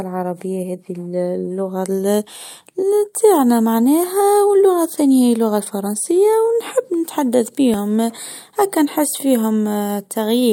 العربيه هذه اللغه اللي تعلم معناها ولغه ثانيه لغه فرنسيه ونحب نتحدث بيهم